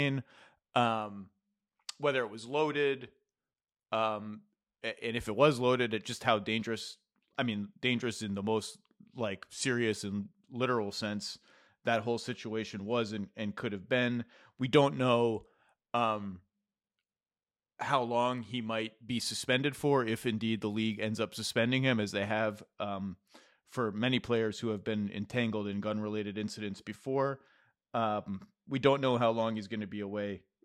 um, whether it was loaded. Um, and if it was loaded at just how dangerous i mean dangerous in the most like serious and literal sense that whole situation was and, and could have been we don't know um how long he might be suspended for if indeed the league ends up suspending him as they have um for many players who have been entangled in gun related incidents before um we don't know how long he's going to be away